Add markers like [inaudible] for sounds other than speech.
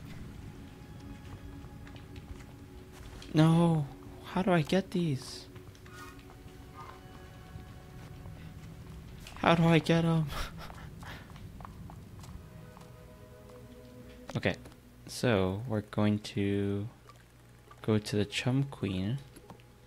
No. How do I get these? How do I get them? [laughs] okay. So, we're going to go to the Chum Queen